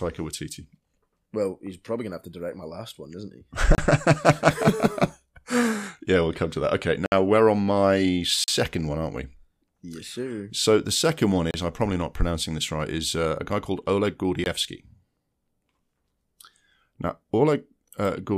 Taika Waititi. Well, he's probably gonna have to direct my last one, isn't he? yeah, we'll come to that. Okay, now we're on my second one, aren't we? Yes, sir. So the second one is, I'm probably not pronouncing this right, is uh, a guy called Oleg Gordievsky. Now, Oleg uh,